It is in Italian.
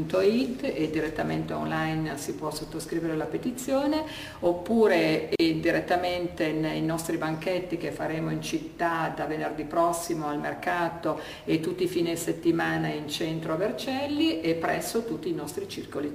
e direttamente online si può sottoscrivere la petizione oppure eh, direttamente nei nostri banchetti che faremo in città da venerdì prossimo al mercato e tutti i fine settimana in centro a Vercelli e presso tutti i nostri circoli